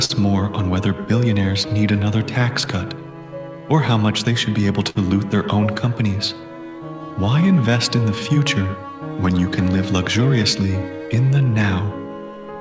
more on whether billionaires need another tax cut, or how much they should be able to loot their own companies. Why invest in the future when you can live luxuriously in the now?